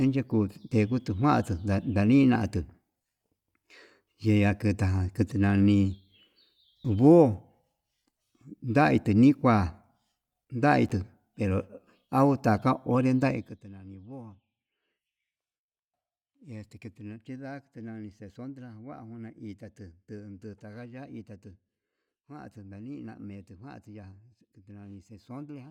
enyekuu, yekutu njuandu ngani ndaninatu yea kuta kutu nani buo nakite nikua, raitu enro'o autaka onrenda atuu nanio buo este nakite ndekeda te nani xenxontra jan ona titate tuundu kaya kitatu kuan kitatu ndanina metuu jantiya, ndilante xontle.